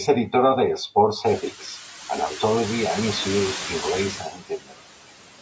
editora de "Sports Ethics: An Anthology and Issues in Race and Gender".